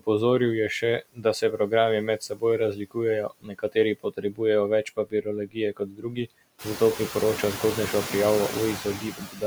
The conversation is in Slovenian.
Opozoril je še, da se programi med seboj razlikujejo, nekateri potrebujejo več papirologije kot drugi, zato priporoča zgodnejšo prijavo v izogib